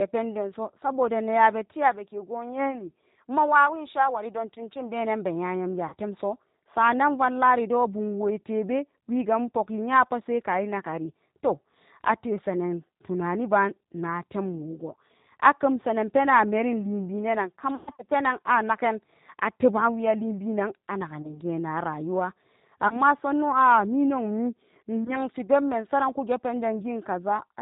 poendonso, saboda neybae tiyabeke goyenu mawawin shawari don tuncin benen beya yem yatemso sa'an nan vallerewedon ibumwe tebe wiga inpogi yapat saika inakari toh atesan'an tunanuba natemwogo akemsanen oenan amerin libinan kamati penan anaken atebawi alibinan nageninge narayuwa, ammasonno a'a minyaumi inyansi bebme insaran kuge penjan gin kaza